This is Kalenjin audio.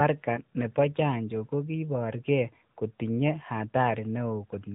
parka nepo chanjo ko kiipor ge kotinye hatari neo kot